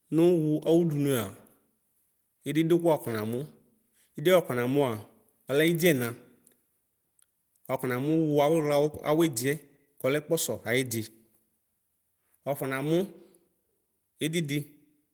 Nʋ wʋ awʋ dʋnea idi dʋ kʋ wakɔ namʋ idiɛ wakɔ namʋa ɔlɛ idi ɛna wakɔ namʋ awixla awiediɛ kɔlɛ kpɔsɔ ayidi wafɔ namʋ ididi